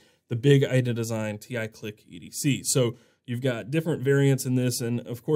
the big Idea design TI Click EDC. So You've got different variants in this, and of course,